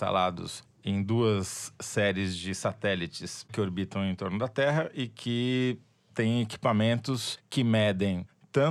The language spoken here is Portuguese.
instalados em duas séries de satélites que orbitam em torno da Terra e que tem equipamentos que medem